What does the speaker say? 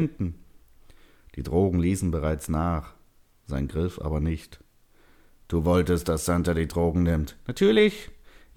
enden. Die Drogen ließen bereits nach, sein Griff aber nicht. Du wolltest, dass Santa die Drogen nimmt. Natürlich.